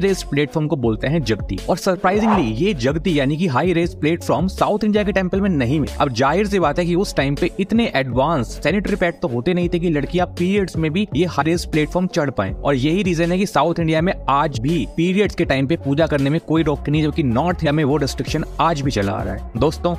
race platform को बोलते हैं जगती और सरप्राइजिंगली ये जगती यानी कि high raised platform South India के टेम्पल में नहीं अब जाहिर सी बात है की उस टाइम पे इतने एडवांस सैनिटरी पैड तो होते नहीं थे की लड़कियाँ पीरियड्स में भी ये रेस प्लेटफॉर्म चढ़ पाए और यही रीजन है की साउथ इंडिया में आज भी पीरियड्स के टाइम पे पूजा करने में कोई रोक नहीं जबकि नॉर्थ में वो रिस्ट्रिक्शन आज भी चला आ रहा है दोस्तों